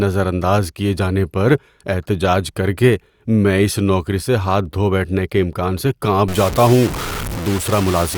نظر انداز کیے جانے پر احتجاج کر کے میں اس نوکری سے ہاتھ دھو بیٹھنے کے امکان سے کانپ جاتا ہوں۔ (دوسرا ملازم)